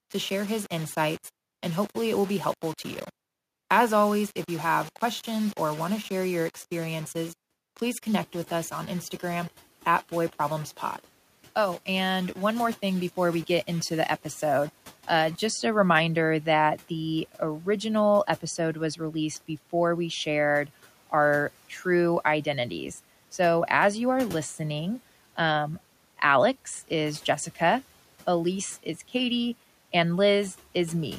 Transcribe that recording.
to share his insights, and hopefully it will be helpful to you. As always, if you have questions or want to share your experiences, please connect with us on Instagram at Boy Problems Pod. Oh, and one more thing before we get into the episode. Uh, just a reminder that the original episode was released before we shared our true identities. So as you are listening, um, Alex is Jessica, Elise is Katie, and Liz is me,